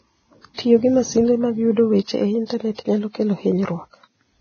Tiyo gi masinde mag yudo weche e Intanet nyalo kelo hinyruok.